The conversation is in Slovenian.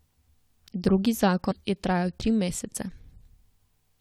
Drugi zakon je trajal tri mesece.